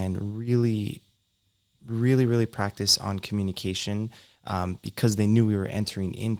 and really, really, really practice on communication um, because they knew we were entering into